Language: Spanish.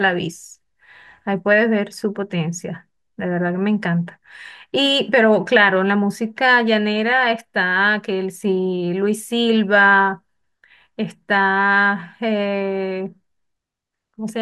Galaviz. Ahí puedes ver su potencia. De verdad que me encanta. Y, pero claro, en la música llanera está Kelsey, Luis Silva, está, eh, ¿cómo se